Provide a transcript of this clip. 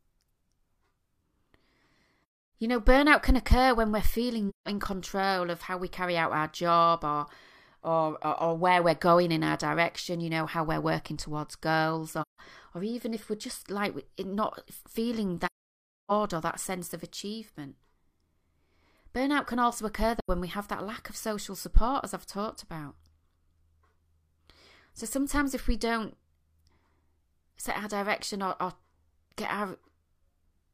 You know, burnout can occur when we're feeling in control of how we carry out our job or or, or, or where we're going in our direction, you know, how we're working towards goals, or or even if we're just like not feeling that, reward or that sense of achievement. Burnout can also occur though when we have that lack of social support, as I've talked about. So sometimes if we don't set our direction or, or get our